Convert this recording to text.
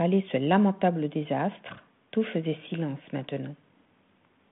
râlé ce lamentable désastre, tout faisait silence maintenant.